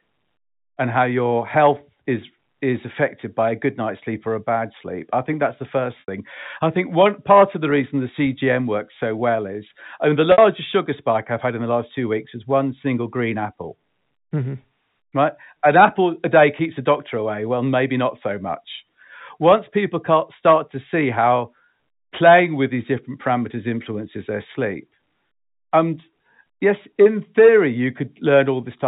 and how your health is is affected by a good night's sleep or a bad sleep. I think that's the first thing. I think one part of the reason the CGM works so well is, I mean, the largest sugar spike I've had in the last two weeks was one single green apple. Mm-hmm. Right, an apple a day keeps a doctor away. Well, maybe not so much. Once people start to see how playing with these different parameters influences their sleep, and yes, in theory, you could learn all this